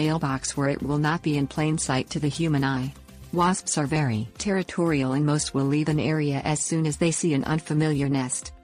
mailbox where it will not be in plain sight to the human eye. Wasps are very territorial and most will leave an area as soon as they see an unfamiliar nest.